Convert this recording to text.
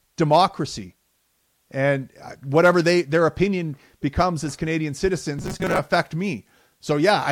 democracy. And uh, whatever they their opinion becomes as Canadian citizens is going to affect me. So yeah, I